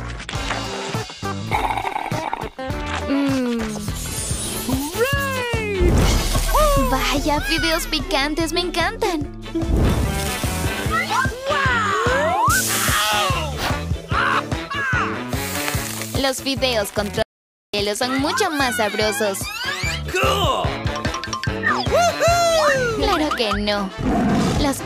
Mm. Vaya, videos picantes, me encantan. Los videos con trozos hielo son mucho más sabrosos. ¡Cool! que no. Los